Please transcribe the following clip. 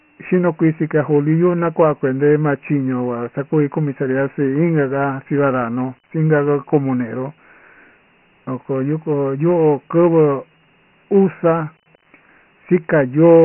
xinakui xa'a njuliyo na'a kuá kuente nachinguo há akuen comisariado xa'a inkata ha ciudadano ha xingua comuneró, okoyuko yo'ó kó uxa xika'a yo'ó